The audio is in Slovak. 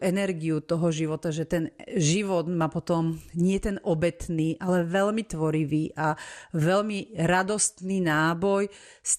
energiu toho života, že ten život má potom nie ten obetný, ale veľmi tvorivý a veľmi radostný náboj s